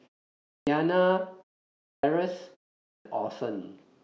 Iyanna Terence Orson